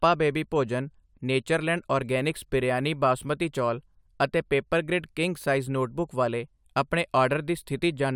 baby ਭੋਜਨ, Natureland Organics biryani basmati ਚੌਲ ਅਤੇ ਪੇਪਰਗ੍ਰਿਡ ਕਿੰਗ ਸਾਈਜ਼ ਨੋਟਬੁੱਕ ਵਾਲੇ ਆਪਣੇ ਆਰਡਰ ਦੀ ਸਥਿਤੀ